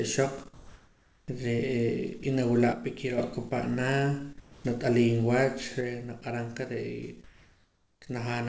ixoq re'ee nawila' pa kiro'ka pa'na nat'aliim wach reh naq'aram qa re'ee najaam nawii'